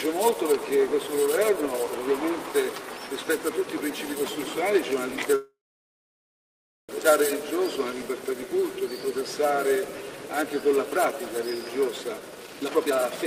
molto perché questo governo ovviamente rispetto a tutti i principi costituzionali c'è una libertà religiosa, una libertà di culto, di professare anche con la pratica religiosa la propria fede